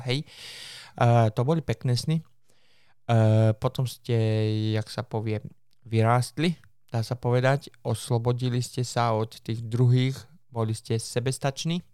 hej. Uh, to boli pekné sny. Uh, potom ste, jak sa povie, vyrástli, dá sa povedať, oslobodili ste sa od tých druhých, boli ste sebestační,